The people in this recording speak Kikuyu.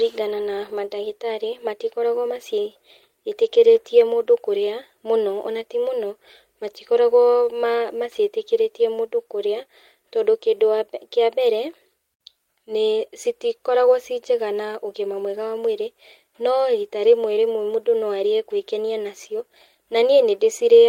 kũringana na mandagĩtarĩ, matikoragwo maciĩtĩkĩrĩtie mũndũ kũrĩa, mũno, ona ti mũno, matikoragwo ma maciĩtĩkĩrĩtie mũndũ kũrĩa, tondũ kĩndũ wa mbere kĩa mbere, citikoragwo ciĩ njega na ũgima mwega wa mwĩrĩ, no rita rĩmwe rĩmwe mũndũ no arie gwĩkwenia nacio, na niĩ nĩndĩcirĩaga,